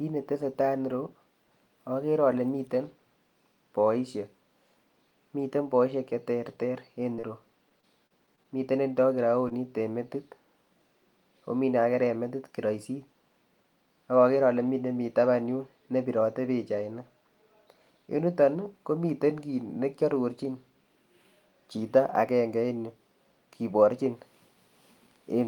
Kit ne tesetai en ireyuu agere ale miten boisiet miten boisiet che terter en ireuu miten boisiet che tindaa graoniit en metit,o Mii me kagere metit karaisi akakere ale miten nemii tabaan yuun ne biratee pichainik en yutoon ii komiteen biik chekearorjiin chitoo agenge en yu kibarjiin